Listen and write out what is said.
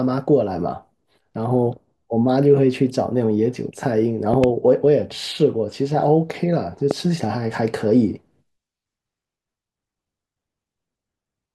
妈过来嘛，然后我妈就会去找那种野韭菜印，然后我我也试过，其实还 OK 啦，就吃起来还还可以，